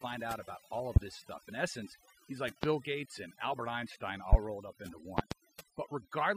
find out about all of this stuff. In essence, he's like Bill Gates and Albert Einstein all rolled up into one. But regardless